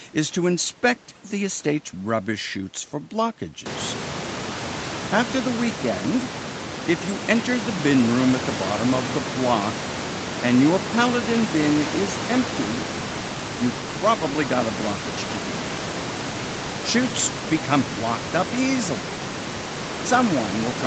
is to inspect the estate's rubbish chutes for blockages. After the weekend, if you enter the bin room at the bottom of the block and your paladin bin is empty, you've probably got a blockage to deal with. Chutes become blocked up easily, Someone will try